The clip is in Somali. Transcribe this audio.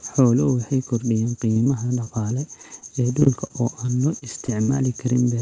Xooluhu waxay kordhiyaan qiimaha dhaqaale ee dhulka oo aan loo isticmaali karin